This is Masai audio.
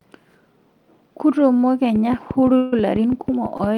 Kotumo Kenya huru larin kumo oimaa